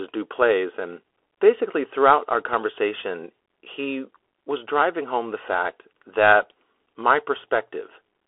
do plays. And basically, throughout our conversation, he was driving home the fact that my perspective